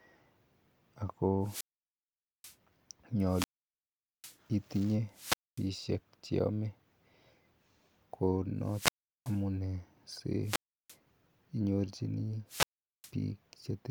ako itinye rapishek che yame. Ko nee si inyorchini piik che